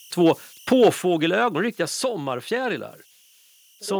två påfågelögon, riktiga sommarfjärilar som,